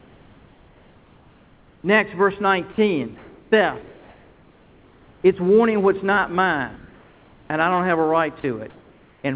Next, verse 19 theft. It's wanting what's not mine, and I don't have a right to it, and